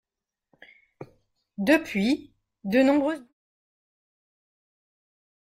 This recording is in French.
Depuis, de nombreuses boutiques Volcom ont vu le jour dans le monde